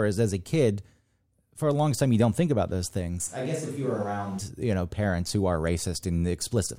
is as a kid, for a long time you don't think about those things. I guess if you are mm-hmm. around, you know, parents who are racist and explicitly